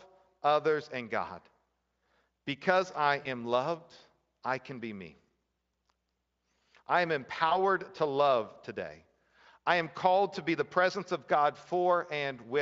others, and God. Because I am loved, I can be me. I am empowered to love today. I am called to be the presence of God for and with